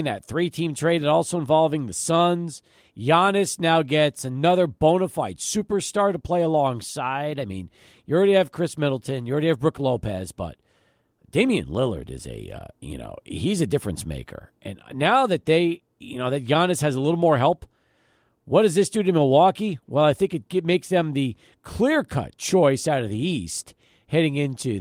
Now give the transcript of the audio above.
in that three team trade, and also involving the Suns. Giannis now gets another bona fide superstar to play alongside. I mean, you already have Khris Middleton, you already have Brook Lopez, but Damian Lillard is a, uh, you know, he's a difference maker. And now that they, you know, that Giannis has a little more help what does this do to Milwaukee? Well, I think it makes them the clear cut choice out of the East heading into